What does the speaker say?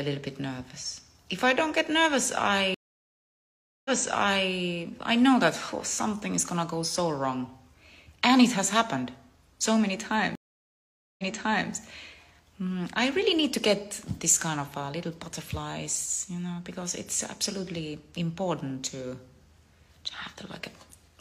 a little bit nervous. If I don't get nervous, I I know that oh, something is gonna go so wrong, and it has happened so many times. Mm, I really need to get this kind of uh, little butterflies, you know, because it's absolutely important to to have the like